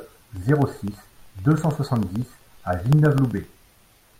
zéro six, deux cent soixante-dix à Villeneuve-Loubet